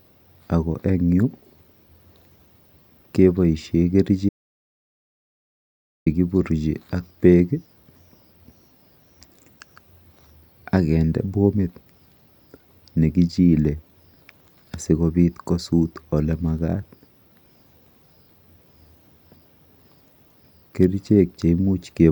ako eng yu keboishe kerichek chekiburuchi ak beek akende pomit nekichile asikobit kosut olemakat. Kerichek cheimuch